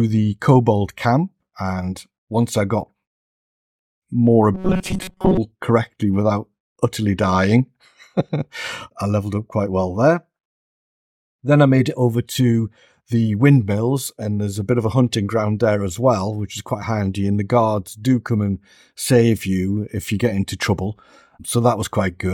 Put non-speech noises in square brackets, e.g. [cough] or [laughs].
the Kobold Camp, and once I got more ability to pull correctly without utterly dying, [laughs] I leveled up quite well there. Then I made it over to the windmills, and there's a bit of a hunting ground there as well, which is quite handy. And the guards do come and save you if you get into trouble. So that was quite good.